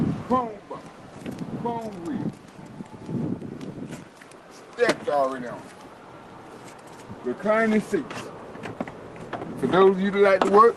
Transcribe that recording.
chrome bumps, chrome wheels. Steps already on. Reclining seats. For those of you that like to work,